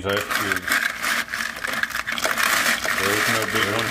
ice cubes, there is no big one